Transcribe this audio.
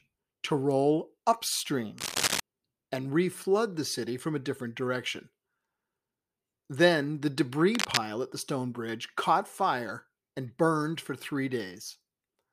to roll upstream and reflood the city from a different direction. Then the debris pile at the stone bridge caught fire and burned for three days.